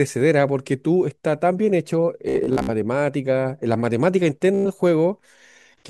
imperecedera porque tú está tan bien hecho eh, en las matemáticas, en las matemáticas internas del juego,